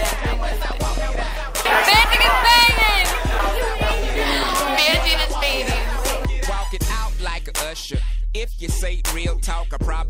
banging. Phantom is banging. Walk it out like usher. If you say real talk, I probably